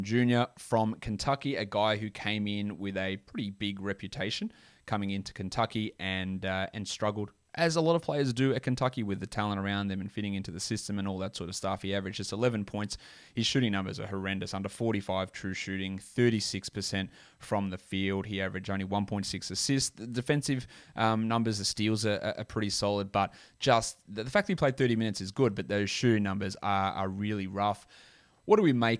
Jr. from Kentucky, a guy who came in with a pretty big reputation coming into Kentucky and uh, and struggled as a lot of players do at Kentucky with the talent around them and fitting into the system and all that sort of stuff. He averaged just 11 points. His shooting numbers are horrendous under 45 true shooting, 36% from the field. He averaged only 1.6 assists. The defensive um, numbers, the steals are, are, pretty solid, but just the, fact that he played 30 minutes is good, but those shooting numbers are, are really rough. What do we make